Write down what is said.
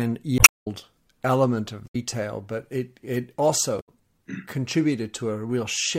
yeah, old element of retail, but it, it also contributed to a real shift